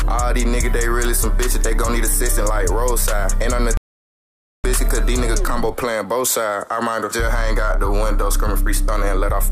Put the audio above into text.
All these niggas, they really some bitches. They gon' need assistance like roadside. And I'm the bitch, cause these niggas combo playing both sides. I mind just hang out the window, screaming free stunner and let off